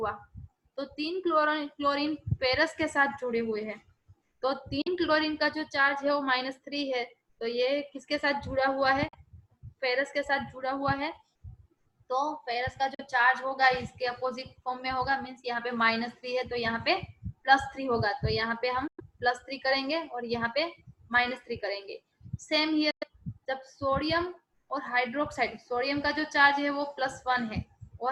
हुआ तो तीन क्लोरीन क्लोरिन पेरस के साथ जुड़े हुए हैं तो तीन क्लोरीन का जो चार्ज है वो माइनस थ्री है तो ये किसके साथ जुड़ा हुआ है फेरस के साथ जुड़ा हुआ है तो फेरस का चार्ज होगा इसके अपोजिट फॉर्म में होगा मीन्स यहाँ पे माइनस थ्री है तो यहाँ पे प्लस थ्री होगा तो यहाँ पे हम प्लस थ्री करेंगे और यहाँ पे माइनस थ्री करेंगे सेम हियर जब सोडियम और हाइड्रोक्साइड सोडियम का जो चार्ज है वो प्लस वन है और